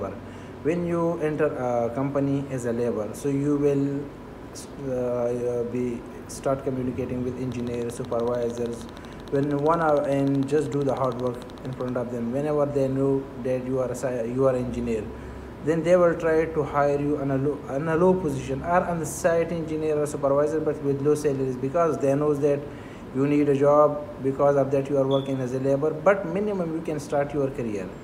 when you enter a company as a labor so you will uh, uh, be start communicating with engineers supervisors when one hour and just do the hard work in front of them whenever they know that you are a you are engineer then they will try to hire you on a low, on a low position or on the site engineer or supervisor but with low salaries because they knows that you need a job because of that you are working as a labor but minimum you can start your career